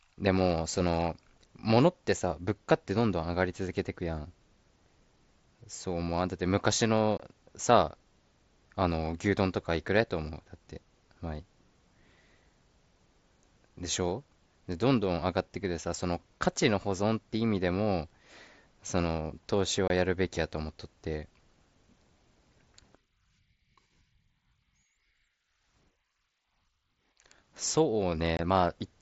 でも、その、物ってさ、物価ってどんどん上がり続けてくやん。そう思わん。だって昔のさ、あの牛丼とかいくらやと思うだってまあでしょでどんどん上がってくでさその価値の保存って意味でもその投資はやるべきやと思っとってそうねまあ言って